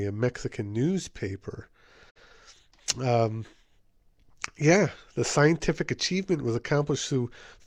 a Mexican newspaper. Um, yeah, the scientific achievement was accomplished through